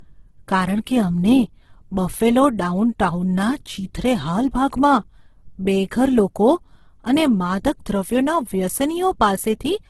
કારણ કે અમે બફેલો ડાઉનટાઉનના ચીંથરેહાલ ભાગમાં બેઘર લોકો અને માદક દ્રવ્યોના વ્યસનીઓ પાસેથી